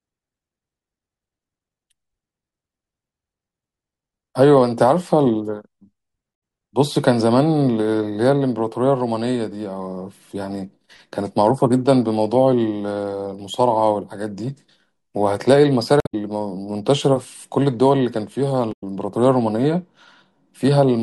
ايوه انت عارفه ال- بص كان زمان ال- اللي هي الامبراطوريه الرومانيه دي أو يعني كانت معروفه جدا بموضوع ال- المصارعه والحاجات دي وهتلاقي المسارح المنتشره في كل الدول اللي كان فيها الامبراطوريه الرومانيه فيها